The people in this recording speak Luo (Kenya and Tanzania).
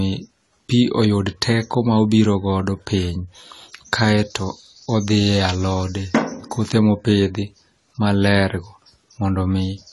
mi pii oyud teko ma obiro godo piny kaeto odhi e alod kothe mopidhi malergo mondo mi